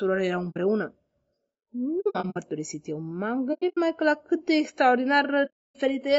surori erau împreună? Nu am mărturisit eu, m-am gândit numai că la cât de extraordinar diferite